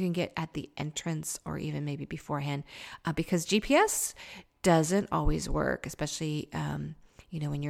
can get at the entrance or even maybe beforehand uh, because GPS doesn't always work, especially. Um, you know, when you're